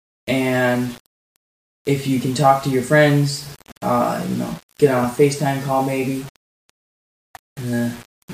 and if you can talk to your friends, uh, you know, get on a FaceTime call maybe, uh,